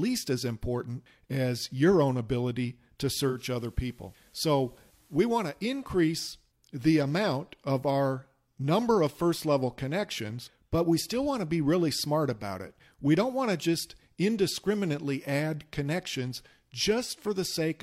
least as important as your own ability to search other people. So we want to increase the amount of our number of first level connections, but we still want to be really smart about it. We don't want to just indiscriminately add connections just for the sake